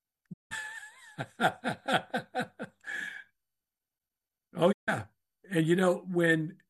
Oh yeah. And you know, when